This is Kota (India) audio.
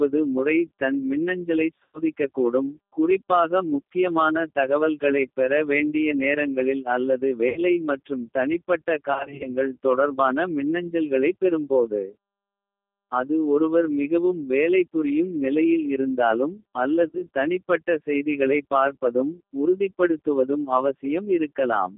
முறை தன். மின்னஞ்சலைச் சோதிக்கக்கூடும் குறிப்பாக முக்கியமான. தகவல்களைப் பெற வேண்டிய நேரங்களில் அல்லது வேலை. மற்றும் தனிப்பட்ட காரியங்கள் தொடர்பான. மின்னஞ்சல்களைப் பெறும்போது அது ஒருவர் மிகவும். வேலைப்புரியும் நிலையில் இருந்தாலும் அல்லது தனிப்பட்ட. செய்திகளைப் பார்ப்பதும் உறுதிப்படுத்துவதும் அவசியம் இருக்கலாம்.